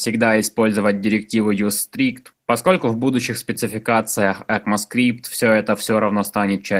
всегда использовать директиву useStrict, поскольку в будущих спецификациях ECMAScript все это все равно станет